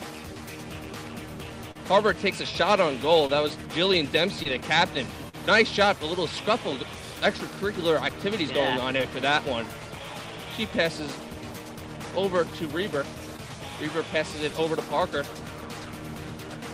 Harvard takes a shot on goal. That was Jillian Dempsey, the captain. Nice shot, but a little scuffled extracurricular activities yeah. going on after that one. She passes over to Reber. Reber passes it over to Parker.